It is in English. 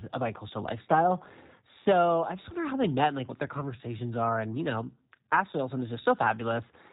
a bicoastal lifestyle, so I just wonder how they met and like what their conversations are. And you know, Ashley Olsen is just so fabulous.